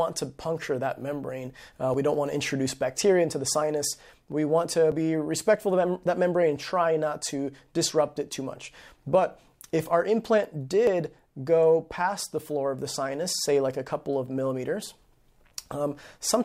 want to puncture that membrane. Uh, we don't want to introduce bacteria into the sinus. We want to be respectful to that membrane and try not to disrupt it too much. But if our implant did go past the floor of the sinus, say like a couple of millimeters, um,